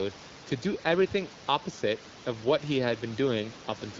to do everything opposite of what he had been doing up until